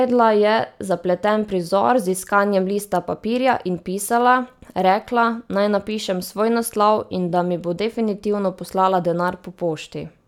je zapleten prizor z iskanjem lista papirja in pisala, rekla, naj napišem svoj naslov in da mi bo definitivno poslala denar po pošti.